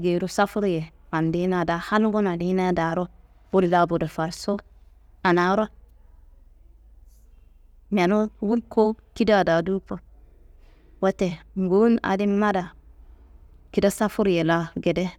geyiro safurriye fandina daa halngu nonina daaro wolla burofarsu anaro menuwu wu kowu kida daa duwuko. Wote ngowon adin mada kida safurriye laa gede